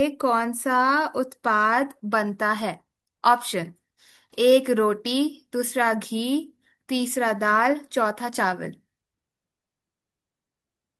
कौन सा उत्पाद बनता है ऑप्शन एक रोटी दूसरा घी तीसरा दाल चौथा चावल